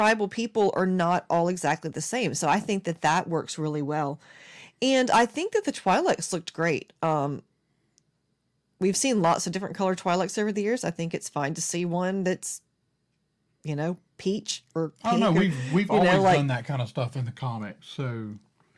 tribal people are not all exactly the same. So I think that that works really well. And I think that the Twi'leks looked great. Um, we've seen lots of different color Twi'leks over the years. I think it's fine to see one that's, you know, peach or pink. Oh, no, or, we've, we've always know, like, done that kind of stuff in the comics. So